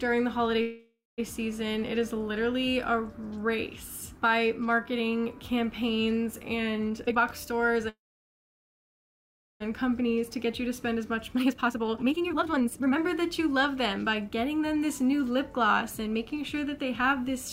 during the holiday season, it is literally a race by marketing campaigns and big box stores and companies to get you to spend as much money as possible. Making your loved ones remember that you love them by getting them this new lip gloss and making sure that they have this